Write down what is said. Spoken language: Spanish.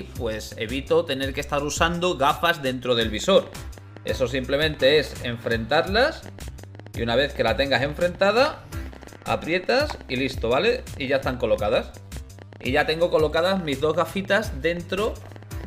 pues evito tener que estar usando gafas dentro del visor. Eso simplemente es enfrentarlas y una vez que la tengas enfrentada, aprietas y listo, ¿vale? Y ya están colocadas. Y ya tengo colocadas mis dos gafitas dentro